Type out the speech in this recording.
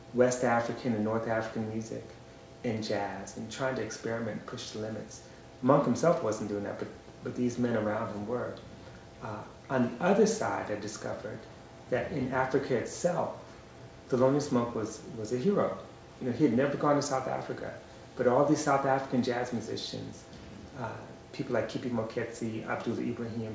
West African and North African music and jazz and trying to experiment, push the limits. Monk himself wasn't doing that, but, but these men around him were. Uh, on the other side, I discovered that in Africa itself, Thelonious Monk was, was a hero. You know, he had never gone to South Africa, but all these South African jazz musicians, uh, people like Kippie Moeketsi, Abdullah Ibrahim,